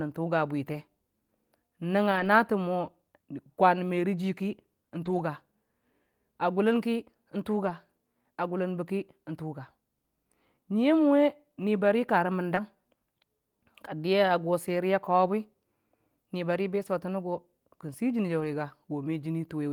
nan tuga bwite nəngnga nate mo kwan merəji nən tʊga a gʊlənki nan tʊga a gʊlənbe ki nən tʊga nyuiya mʊwe nibari karə məndang ka diya go swerri a kawabwi nibari abe sotəne go kən si jəni jauri ga go me jəni tʊwiwe